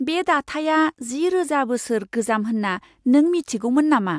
बे दाथाया जि रोजा बोसोर गोजाम होनना नों मिथिगौमोन नामा?